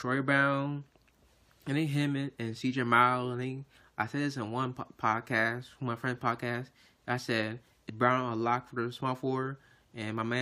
Troy Brown, and then him and, and CJ Miles, and they, I said this in one po podcast, my friend's podcast. I said Brown a lock for the small forward? And my